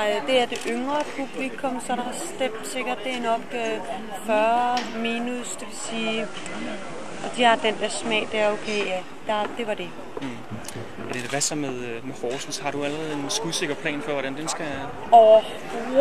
det er det yngre publikum, så der har stemt sikkert, det er nok uh, øh, 40 minus, det vil sige, og de har den der smag der, okay, ja, der, det var det. Mm. Hvad så med, øh, med Horsens? Har du allerede en skudsikker plan for, hvordan den skal... Overhovedet